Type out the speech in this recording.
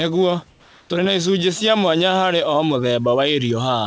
Nĩguo, tũrĩ na icunjĩ cia mwanya harĩ o mũthemba wa irio haha.